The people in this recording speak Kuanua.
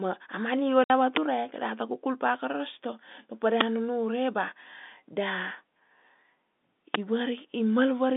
ma a money go da vature ke, data kukul paka aro ra store, ma pa da nunure ba da i varike, i mal